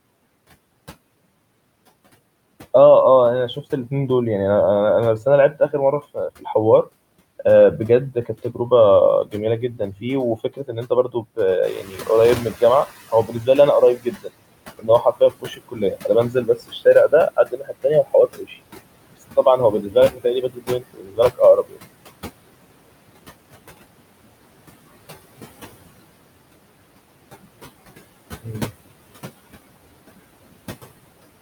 اه اه انا شفت الاتنين دول يعني انا انا أنا- بس انا لعبت اخر مره في في الحوار آه، بجد كانت تجربه جميله جدا فيه وفكره ان انت برضو ب- يعني قريب من الجامعه هو بالنسبه لي انا قريب جدا ان هو حرفيا في وش الكليه انا بنزل بس الشارع ده عدى الناحيه التانيه والحوار في وشي بس طبعا هو بالنسبه لك متهيألي بدل بوينت بالنسبه لك اقرب يعني امم